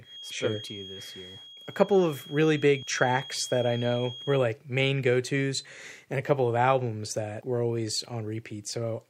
spoke sure. to you this year? a couple of really big tracks that I know were like main go tos, and a couple of albums that were always on repeat. So